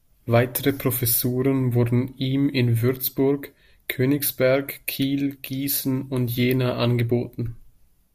Weitere Professuren wurden ihm in Würzburg, Königsberg, Kiel, Gießen und Jena angeboten.